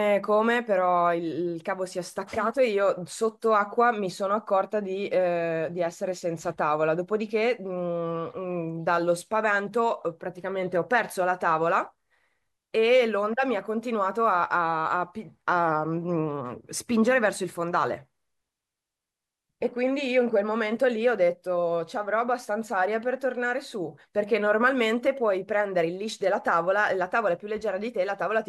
come, però il, il cavo si è staccato e io sotto acqua mi sono accorta di, eh, di essere senza tavola. Dopodiché, mh, mh, dallo spavento, eh, praticamente ho perso la tavola e l'onda mi ha continuato a, a- a pi- a, mh, spingere verso il fondale. E quindi io in quel momento lì ho detto ci avrò abbastanza aria per tornare su, perché normalmente puoi prendere il leash della tavola e la tavola è più leggera di te e la tavola ti